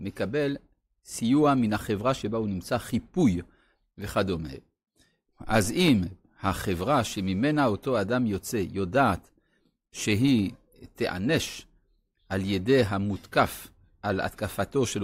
מקבל סיוע מן החברה שבה הוא נמצא, חיפוי וכדומה. אז אם החברה שממנה אותו אדם יוצא יודעת שהיא תיענש על ידי המותקף על התקפתו של